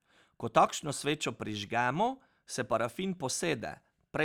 Ko takšno svečo prižgemo, se parafin posede, prej